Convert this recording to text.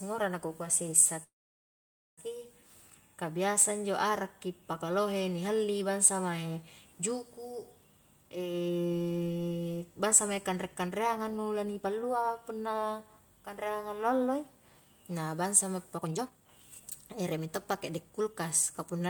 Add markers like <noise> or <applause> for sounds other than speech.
ngura nakukua sessa ki, ka biasa injo arakki paka lohe ni halli bangsa mae juku', <hesitation> bangsa mae kanre-kanreangan nu lani pallua punna kanreangan allo-allo i, na bangsami pakunjo, <hesitation> rie mintoppa kedde kulkas, ka punna